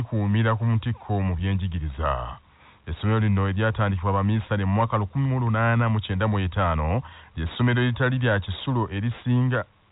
olw'okulikuumira ku ntikko mu byenjigiriza essomero lino eryatandikibwa abaminsane mu mwaka 1895 lyessomero eritali lya kisulo erisinga